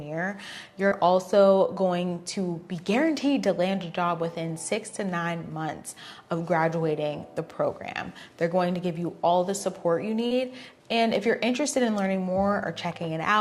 engineer, you're also going to be guaranteed to land a job within six to nine months of graduating the program. They're going to give you all the support you need and if you're interested in learning more or checking it out,